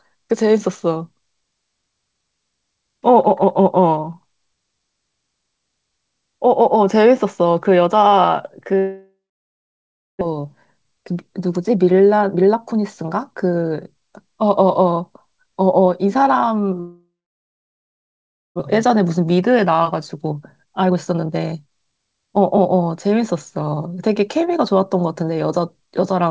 그 재밌었어. 어, 어, 어, 어, 어. 어, 어, 어, 재밌었어. 그 여자, 그 배우, 그 미- 누구지? 밀라, 밀라 쿠니스인가? 그, 어, 어, 어. 어, 어, 이 사람을 예전에 무슨 미드에 나와가지고 알고 있었는데. 어, 어, 어, 재밌었어. 되게 케미가 좋았던 것 같은데, 여자, 여자랑